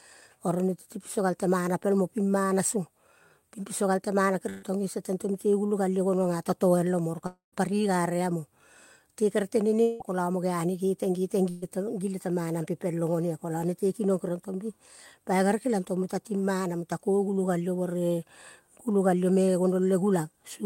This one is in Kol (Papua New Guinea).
Oro neteti piso gal te mana pelmo pimana song ping piso gal temana kerong tong esa tente mute gulo gal io gononga ta toial omo. Oro ka pari igare amo. Te kere tene nemo kola mo geane geteng, geteng gile te gile te mana mpe pelong onea. Kola nete kinong keriong tong bue pae gerel keliong tong muta timana mutako gulo gal io buere gulo gal io me gonong le gulong,